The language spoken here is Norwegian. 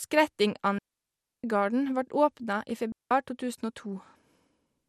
Skretting-anlegget Øygarden vart åpna i februar 2002.